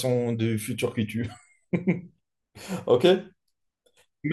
de futur qui tue. OK?